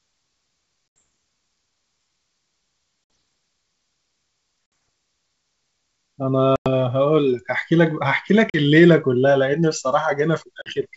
انا هقول لك هحكي لك هحكي لك الليله كلها لان بصراحه جينا في الاخر